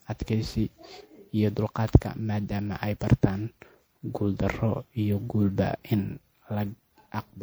adkeysiga, iyo dulqaadka maadaama ay bartaan guuldarro iyo guulba in la aqbalo.